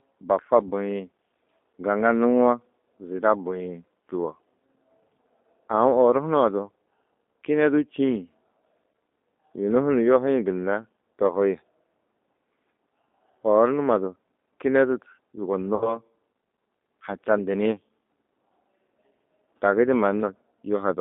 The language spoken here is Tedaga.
bapa buĩ, gaŋanuwo zida buĩ čuo. Aũ oor hunã du kinedu čîĩ, yunu hunu yohĩ gunna tohi. Oor numa du kinedu yugonnoo, hačandini, dagi di mannu yuhado: